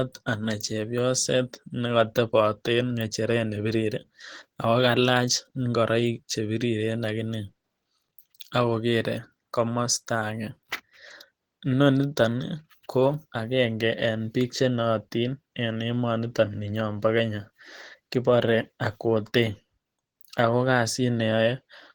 anan chebioset nekotebot en ng'echeret nebirir ak ko kalach ing'oroik chebiriren akinee ak kokere komosto akee, inoniton ko akeng'e en biik chenoyotin en emoniton bo Kenya kibore Akothe, ak ko kasiit neyoe